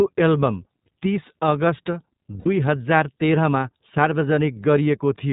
Album तिस August दुई हजार तेह्रमा सार्वजनिक गरिएको थियो।